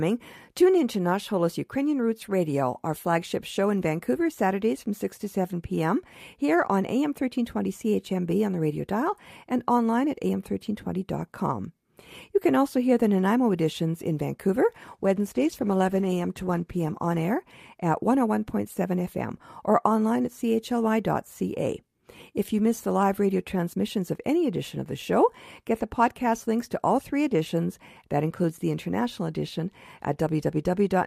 tune in to Nash Holos Ukrainian Roots Radio, our flagship show in Vancouver, Saturdays from 6 to 7 p.m., here on AM 1320 CHMB on the radio dial and online at am1320.com. You can also hear the Nanaimo editions in Vancouver, Wednesdays from 11 a.m. to 1 p.m. on air at 101.7 FM or online at chly.ca. If you miss the live radio transmissions of any edition of the show, get the podcast links to all three editions, that includes the international edition, at